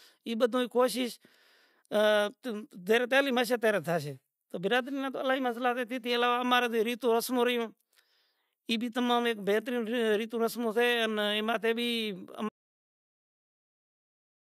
ای بدھوئے کوشش آ تیم تارے تیلیم ھشے تارے تھاشے۔ تو برادی نا اعلیی ہی مسئلہ ھے تے تھی علاوہ مارے تھی ھوش موں رہیوں۔ ایمی تمارے بہترین ریتو رسموں سے اینا ماتے بھی اماری